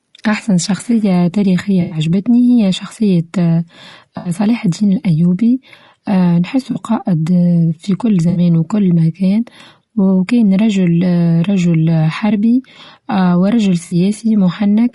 أحسن شخصية تاريخية عچبتني هي شخصية صلاح الدين الأيوبي، آ نحسو قائد في كل زمان وكل مكان، وكان رجل-رجل آ حربي، ورجل سياسي محنك،